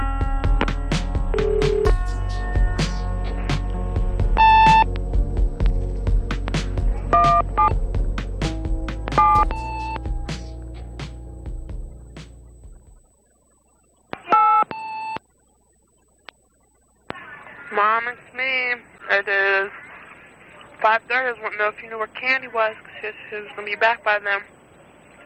Mom, it's me. It is 5.30. I just want to know if you knew where Candy was. Cause she, going to be back by then.